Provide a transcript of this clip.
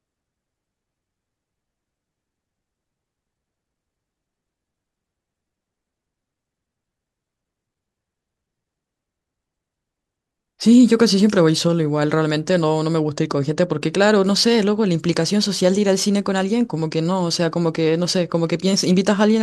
Sí, yo casi siempre voy solo igual, realmente no, no me gusta ir con gente porque claro, no sé, luego la implicación social de ir al cine con alguien, como que no, o sea, como que, no sé, como que piensas, invitas a alguien